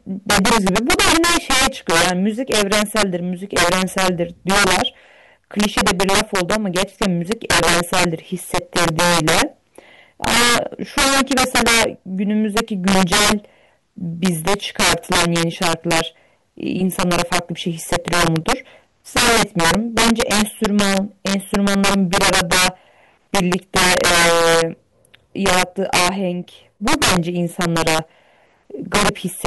dediğimiz gibi bu da yine şeye çıkıyor. Yani müzik evrenseldir, müzik evrenseldir diyorlar. Klişe de bir laf oldu ama gerçekten müzik evrenseldir hissettirdiğiyle. Ama şu anki mesela günümüzdeki güncel bizde çıkartılan yeni şarkılar e, insanlara farklı bir şey hissettiriyor mudur? Zannetmiyorum. Bence enstrüman, enstrümanların bir arada birlikte e, yarattığı ahenk bu bence insanlara garip